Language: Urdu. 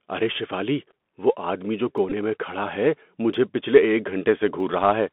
ارے شیفالی، وہ آدمی جو کونے میں کھڑا ہے، مجھے پچھلے ایک گھنٹے سے گھور رہا ہے۔